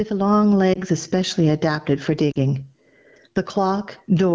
long legs especially adapted for digging. The clock,